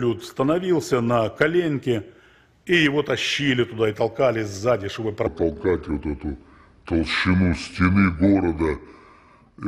становился на коленки. И его тащили туда и толкали сзади, чтобы протолкать вот эту толщину стены города.